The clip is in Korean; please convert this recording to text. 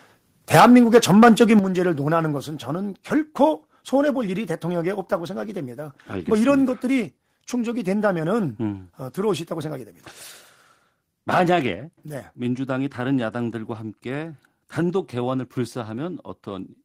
대한민국의 전반적인 문제를 논하는 것은 저는 결코 손해 볼 일이 대통령에게 없다고 생각이 됩니다. 알겠습니다. 뭐 이런 것들이 충족이 된다면은 음. 어, 들어올 수 있다고 생각이 됩니다. 만약에 네. 민주당이 다른 야당들과 함께 단독 개원을 불사하면 어떤